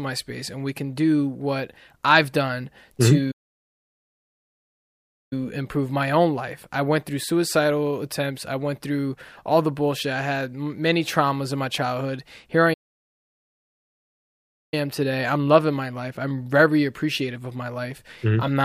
my space and we can do what I've done mm-hmm. to improve my own life. I went through suicidal attempts. I went through all the bullshit. I had m- many traumas in my childhood. Here I am today. I'm loving my life. I'm very appreciative of my life. Mm-hmm. I'm